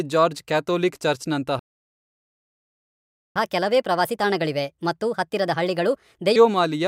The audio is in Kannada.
ಜಾರ್ಜ್ ಕ್ಯಾಥೋಲಿಕ್ ಚರ್ಚ್ನಂತಹ ಕೆಲವೇ ಪ್ರವಾಸಿ ತಾಣಗಳಿವೆ ಮತ್ತು ಹತ್ತಿರದ ಹಳ್ಳಿಗಳು ದೆಯೋಮಾಲಿಯ